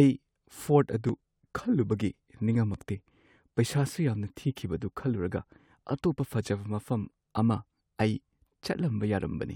ꯑꯩ ꯐꯣꯔꯠ ꯑꯗꯨ ꯈꯜꯂꯨꯕꯒꯤ ꯅꯤꯡꯉꯝꯃꯛꯇꯦ, ꯄꯩꯁꯥꯁꯨ ꯌꯥꯝꯅ ꯊꯤꯈꯤꯕꯗꯨ ꯈꯜꯂꯨꯔꯒ, ꯑꯇꯣꯞꯄ ꯐꯖꯕ ꯃꯐꯝ ꯑꯃ ꯑꯩ ꯆꯠꯂꯝꯕ ꯌꯥꯔꯝꯕꯅꯤ꯫